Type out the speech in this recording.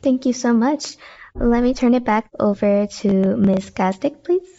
Thank you so much. Let me turn it back over to Ms. Gazdick, please.